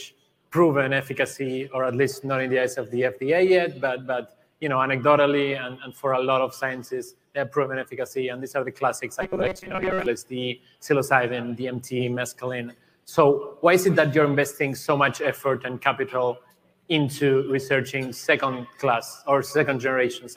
proven efficacy, or at least not in the eyes of the FDA yet, but but you know anecdotally and, and for a lot of sciences they have proven efficacy, and these are the classic psychedelics. You know your LSD, psilocybin, DMT, mescaline so why is it that you're investing so much effort and capital into researching second class or second generation